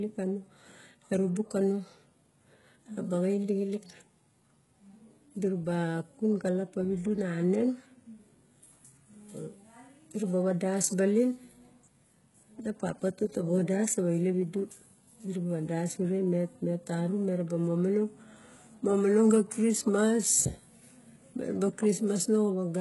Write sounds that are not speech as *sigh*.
kano, erubuk kano. A baxan lixilik. Dura ba kun kalap pavidu nanen *noise* duraba vadas balin, e papa tu taba vadas ta vailep idu, du raba vadas ure met tarum me ra ba momonong, momonong ka krismas me ra ba krismas nao xa vaga.